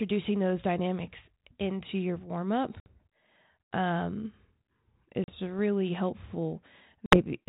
introducing those dynamics into your warm up um, is really helpful, maybe